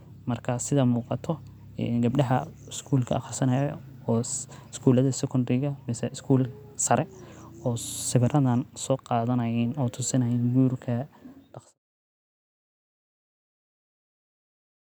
marka sitha muqato geebdaha isgulka aqrisanayo isgulaha secodariga mase isgulaha sare oo sawiradan soqadanayin oo tusinayin gurka daqsiga eh ini doneyni ee kabanan baxayan.